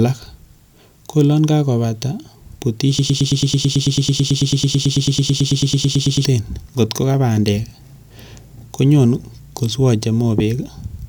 alak ko olon kakobata butishet kakibuten kotko ka bandek konyon koswoche mobek